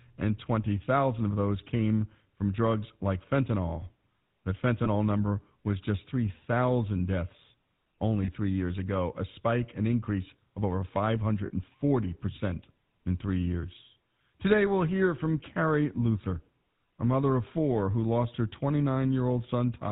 and 20,000 of those came from drugs like fentanyl. That fentanyl number was just 3,000 deaths only three years ago, a spike, an increase of over 540% in three years. Today we'll hear from Carrie Luther a mother of four who lost her 29 year old son